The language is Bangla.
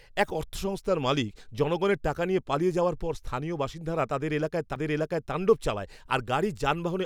এক অর্থ সংস্থার মালিক জনগণের টাকা নিয়ে পালিয়ে যাওয়ার পর স্থানীয় বাসিন্দারা তাদের এলাকায় তাণ্ডব চালায় আর গাড়ি যানবাহনে